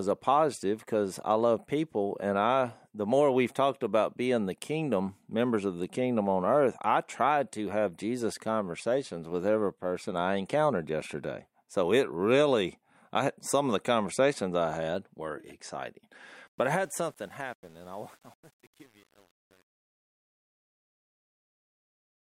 a positive because I love people, and I the more we've talked about being the kingdom members of the kingdom on earth, I tried to have Jesus conversations with every person I encountered yesterday. So it really I some of the conversations I had were exciting, but I had something happen, and I, I wanted to give you an illustration on this. I may be